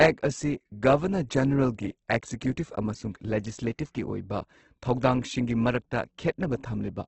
ꯑꯦꯛ ꯑꯁꯤ ꯒꯚꯔꯅꯔ ꯖꯦꯅꯔꯦꯜꯒꯤ ꯑꯦꯛꯖꯤꯀ꯭ꯌꯨꯇꯤꯕ ꯑꯃꯁꯨꯡ ꯂꯦꯖꯤꯁꯂꯦꯇꯤꯕꯀꯤ ꯑꯣꯏꯕ ꯊꯧꯗꯥꯡꯁꯤꯡꯒꯤ ꯃꯔꯛꯇ ꯈꯦꯠꯅꯕ ꯊꯝꯂꯤꯕ